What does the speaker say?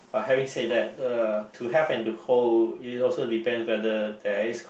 but having said that uh to have and to hold it also depend whether there is